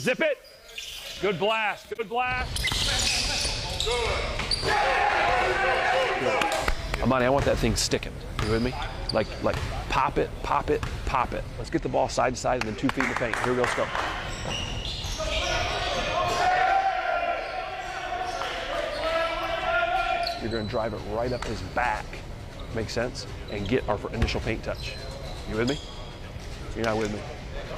zip it. Good blast. Good blast. Good. Amani, I want that thing sticking. You with me? Like, like, pop it, pop it, pop it. Let's get the ball side to side and then two feet in the paint. Here we go, let's go. you're gonna drive it right up his back, make sense? And get our initial paint touch. You with me? You're not with me.